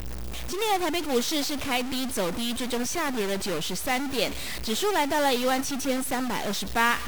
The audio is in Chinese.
今天的台北股市是开低走低，最终下跌了九十三点，指数来到了一万七千三百二十八，